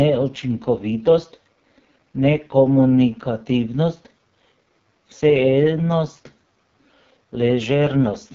neučinkovitost, nekomunikativnost, vseenost, ležernost